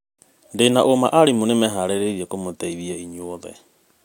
Ndĩna ũma arimũ nĩ meharĩirie kũmũteithia inyuothe.